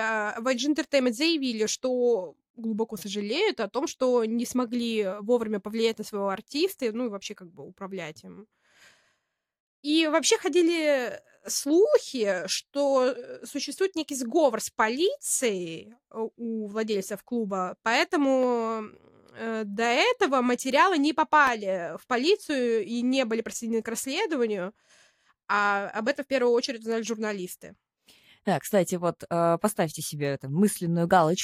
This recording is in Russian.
YG а, Entertainment заявили, что глубоко сожалеют о том, что не смогли вовремя повлиять на своего артиста, ну и вообще как бы управлять им. И вообще ходили слухи, что э, существует некий сговор с полицией э, у владельцев клуба, поэтому э, до этого материалы не попали в полицию и не были присоединены к расследованию, а об этом в первую очередь узнали журналисты. Да, кстати, вот поставьте себе там, мысленную